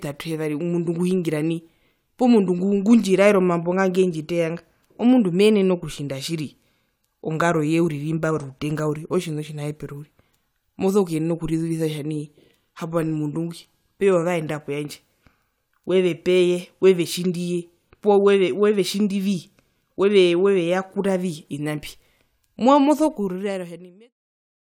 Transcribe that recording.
atuyevari omundu nguhungira nai poo mundu ngundji raera omambo nga ngendjiteya nga omundu meenene okutjinda tjiri ongaroye uriri imba rutenga ootjina otjinahepero mosokurisuvisa kutja nai hapo mundu ngwi peya ovaenda poyandje wevepeye wevetjindiye poo we vetjindi vii weve yakuravii ovina mbi moso kuriraera kutja nai metunu omundu